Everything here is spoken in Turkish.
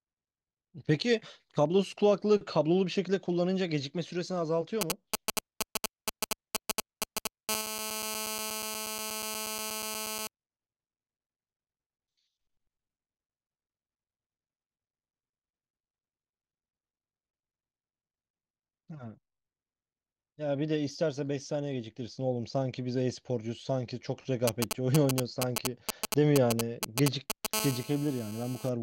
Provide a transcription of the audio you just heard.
Peki kablosuz kulaklığı kablolu bir şekilde kullanınca gecikme süresini azaltıyor mu? Ha. Ya bir de isterse 5 saniye geciktirsin oğlum. Sanki biz e-sporcuyuz. Sanki çok rekabetçi oyun oynuyor sanki. Değil mi yani? Gecik gecikebilir yani. Ben bu kadar bu